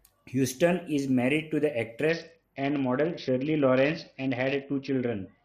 Houston is married to the actress and model Shirley Lawrence and had two children.